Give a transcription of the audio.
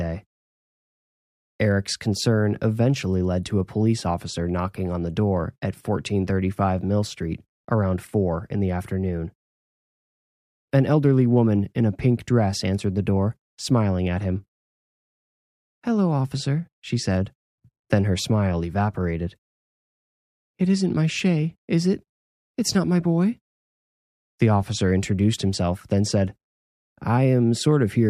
day. Eric's concern eventually led to a police officer knocking on the door at 1435 Mill Street around 4 in the afternoon. An elderly woman in a pink dress answered the door, smiling at him. Hello, officer, she said. Then her smile evaporated. It isn't my Shay, is it? It's not my boy? The officer introduced himself, then said, I am sort of here